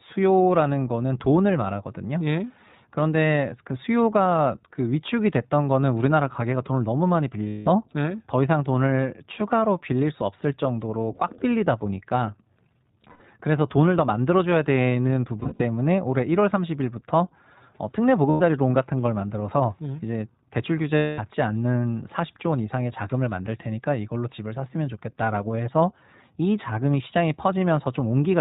수요라는 거는 돈을 말하거든요. 예. 그런데 그 수요가 그 위축이 됐던 거는 우리나라 가게가 돈을 너무 많이 빌려서 네. 더 이상 돈을 추가로 빌릴 수 없을 정도로 꽉 빌리다 보니까 그래서 돈을 더 만들어줘야 되는 부분 때문에 올해 1월 30일부터 어, 특례 보금자리 론 같은 걸 만들어서 네. 이제 대출 규제를 받지 않는 40조 원 이상의 자금을 만들 테니까 이걸로 집을 샀으면 좋겠다라고 해서 이 자금이 시장에 퍼지면서 좀 온기가